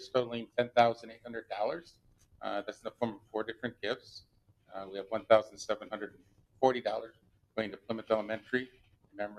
totaling $10,800. Uh, that's in the form of four different gifts. Uh, we have $1,740 going to Plymouth Elementary in memory